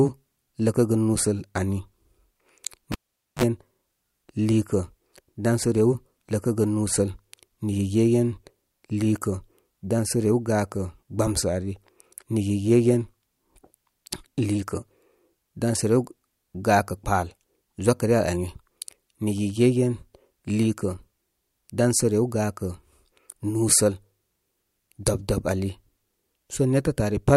ləkəgə nusəl nai. gegen liikə dan sə rew ləkəgə nusəl. Nigi gegen liikə dan sə rew gakə gbamsə ali, nigi gegen liikə dan səw rew ga kə kpal zwakə ryəw ani. Nigi gegen liikə dan so rew gakə nusəl dwáb-dwab ali. sə nétətə ari pat